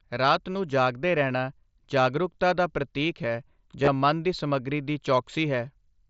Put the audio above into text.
ਰਾਤ ਨੂੰ ਜਾਗਦੇ ਰਹਿਣਾ ਜਾਗਰੂਕਤਾ ਦਾ ਪ੍ਰਤੀਕ ਹੈ ਜਾਂ ਮਨ ਦੀ ਸਮੱਗਰੀ ਦੀ ਚੌਕਸੀ ਹੈ।